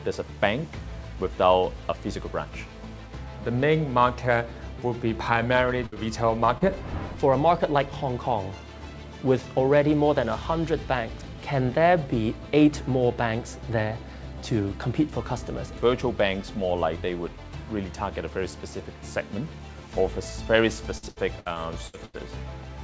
there's a bank without a physical branch. The main market would be primarily the retail market. For a market like Hong Kong, with already more than 100 banks, can there be eight more banks there to compete for customers? Virtual banks more like they would really target a very specific segment or for very specific um, services